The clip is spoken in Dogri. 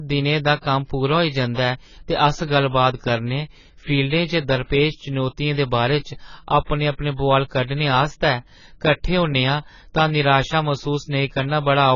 दिनै दा कम्म पूरा होई जंदा ऐ ते अस गल्ल-बात करने, फील्डें च दरपेश चुनौतियें दे बारे च अपने-अपने बुआल कड्ढने आस्तै कट्ठे होन्ने आं तां निराशा मसूस नेईं करना बड़ा